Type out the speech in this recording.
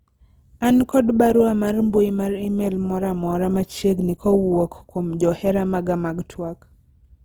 an kod barua mar mbui mar email moro amora machiegni kowuok kuom johera maga mag twak